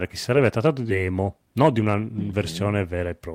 che si sarebbe trattato di demo, non di una mm-hmm. versione vera e